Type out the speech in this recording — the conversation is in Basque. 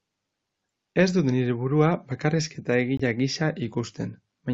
Ez dut nire burua bakarrizketa-egile gisa ikusten,